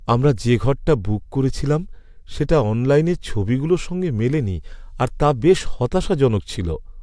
আমরা যে ঘরটা বুক করেছিলাম সেটা অনলাইনের ছবিগুলোর সঙ্গে মেলেনি আর তা বেশ হতাশাজনক ছিল।